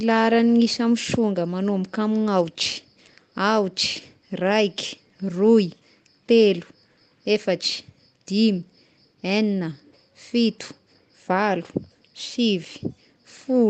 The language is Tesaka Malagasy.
Filaharan'ny isa misonga manomboka amin'ny aotry: aotry, raiky, roy, telo, efatry, dimy, egnina, fito, valo, sivy, folo,